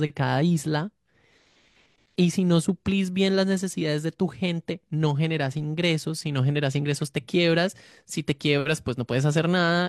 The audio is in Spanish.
de cada isla. Y si no suplís bien las necesidades de tu gente, no generas ingresos. Si no generas ingresos, te quiebras. Si te quiebras, pues no puedes hacer nada.